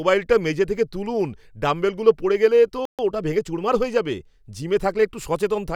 মোবাইলটা মেঝে থেকে তুলুন, ডাম্বেলগুলো পড়ে গেলে তো ওটা ভেঙে চুরমার হয়ে যাবে, জিমে থাকলে একটু সচেতন